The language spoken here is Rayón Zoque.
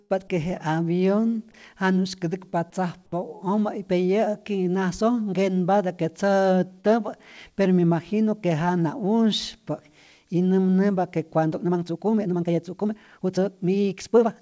que je avion janusy kätäkpa tzajpo'ompä, pe yä'ki nasoj nkenpatä que tzäätäpä, pero me imagino que jana'usypä', y nämnämpa que cuando'k nä manh tzu'kumi, nä manh keye tzu'kumi jutzä'k mikspäpä, nante'k